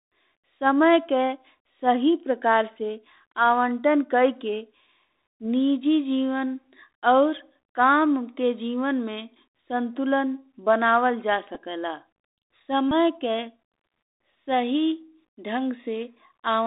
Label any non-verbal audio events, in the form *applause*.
समय के सही प्रकार से आवंटन कइ के निजी जीवन और काम *hesitation* के जीवन में संतुलन बनावल जा सकेला। समय के *hesitation* सही ढंग से